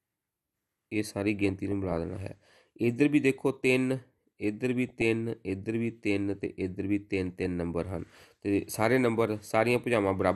ਇਹ ਸਾਰੀ ਗਿਣਤੀ ਨੂੰ ਮਿਲਾ ਦੇਣਾ ਹੈ ਇਧਰ ਵੀ ਦੇਖੋ ਇੱਧਰ ਵੀ 3 ਇੱਧਰ ਵੀ 3 ਤੇ ਇੱਧਰ ਵੀ 3 ਤਿੰਨ ਨੰਬਰ ਹਨ ਤੇ ਸਾਰੇ ਨੰਬਰ ਸਾਰੀਆਂ ਭੁਜਾਵਾਂ ਬਰਾਬਰ